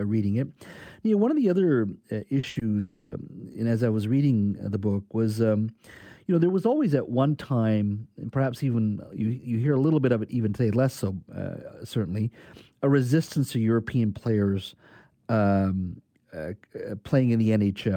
uh, reading it. Neil, one of the other uh, issues, um, and as I was reading the book, was. Um, you know, there was always at one time, and perhaps even you, you hear a little bit of it even today, less so uh, certainly, a resistance to European players um, uh, playing in the NHL.